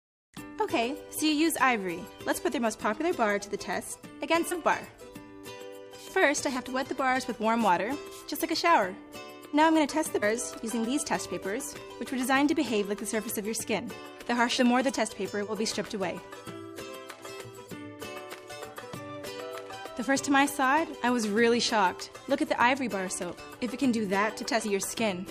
Okay, so you use ivory. Let's put their most popular bar to the test against Dove Bar. First, I have to wet the bars with warm water, just like a shower. Now I'm going to test the bars using these test papers, which were designed to behave like the surface of your skin. The harsher the more the test paper will be stripped away. The first time I saw it, I was really shocked. Look at the ivory bar soap. If it can do that to test to your skin.